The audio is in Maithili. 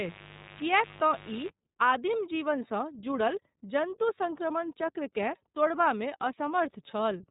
किएक तँ ई आदिम जीवनसँ जुड़ल जन्तुसंक्रमण चक्रकेँ तोड़बामे असमर्थ छल।